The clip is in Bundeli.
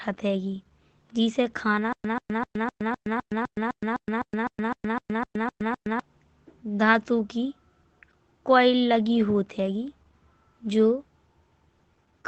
उठत हैंगी जेसे खाना धातु की कॉइल लगी होत हैंगी। जो